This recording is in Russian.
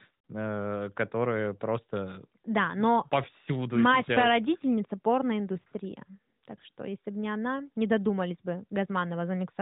э, которые просто да, но повсюду мать сейчас. прародительница порноиндустрия. Так что, если бы не она, не додумались бы Газманова замиксовать.